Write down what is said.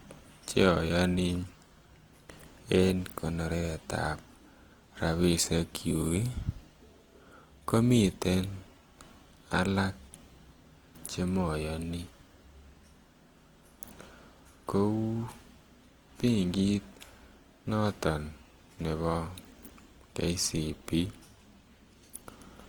che oyoni en konoretab rabishekyuk ii komiten alak che moyoni kouu benkit noton nebo kcb